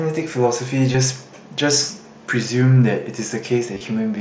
analytic philosophy just just presume that it is the case that human